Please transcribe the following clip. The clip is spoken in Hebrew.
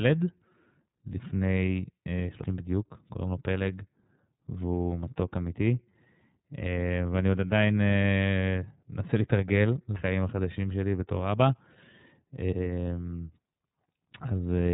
ילד לפני אה, שלושה חודשים בדיוק, קוראים לו פלג, והוא מתוק אמיתי. אה, ואני עוד עדיין uh, מנסה להתרגל לחיים החדשים שלי בתור אבא. אה, אז uh,